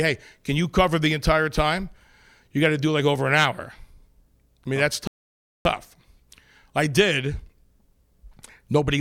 "Hey, can you cover the entire time? You got to do like over an hour. I mean, that's tough." I did. Nobody